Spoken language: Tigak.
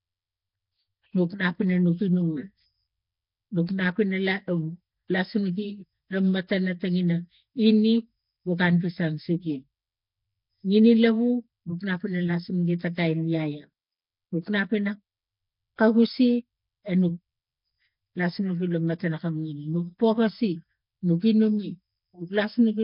Nuk nap ina nok inum nuk nap ina lasuligi la mata tingina ini lo kain kisa sigi nini lov nok nap ina kausi enok nok pokasi nok inume